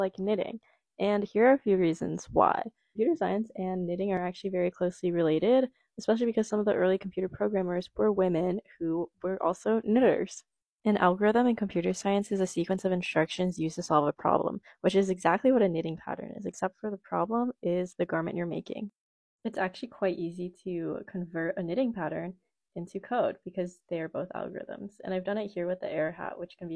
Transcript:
like knitting. And here are a few reasons why. Computer science and knitting are actually very closely related, especially because some of the early computer programmers were women who were also knitters. An algorithm in computer science is a sequence of instructions used to solve a problem, which is exactly what a knitting pattern is, except for the problem is the garment you're making. It's actually quite easy to convert a knitting pattern into code because they are both algorithms. And I've done it here with the Ayre hat, which can be